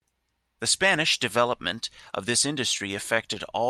The Spanish development of this industry affected all